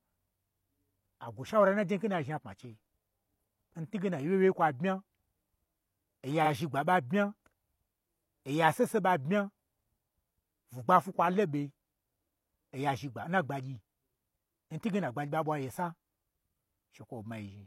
a gwo shaura n naje nge nna zhnapma n chei, n twuge na oyi wyewyei kwa abmya, oya zhigba ɓabmya oya sese ɓa bmya, bwugba fwu kwa loɓe, oya zhi gba n na gbagyi, n twuge na agbagyi ɓa ɓwa yesa.